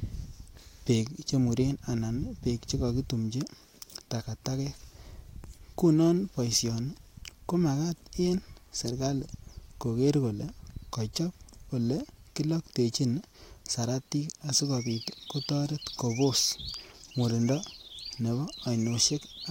beek chemuren anan beek che kokitumji takatakek ngunon boisioni ko makat en serkali koger kole kochob ole kiloktechin siratik asikopit kotoret Kobos murindo nebo oinoshek